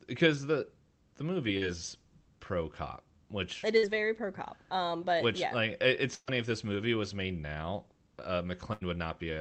because the the movie is pro cop, which It is very pro cop. Um but which yeah. like it, it's funny if this movie was made now, uh would not be a